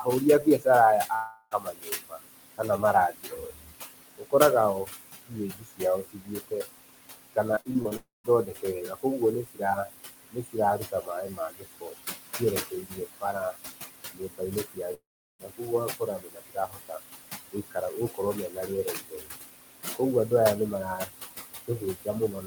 ahũri a biacara aya manyũmba kana ma landlord ũkoraga oo sewage ciao cithiĩte kana imwe ona tithondeka wega ũguo nĩ cira ruta maĩ ma gĩko cierekeirie bara nyũmba-inĩ cia na kwoguo ũgakora amwe matirahota gũikara, gũkorwo mena rĩera itheru. Kwoguo andũ aya nĩ maratũhĩnga mũno na nĩ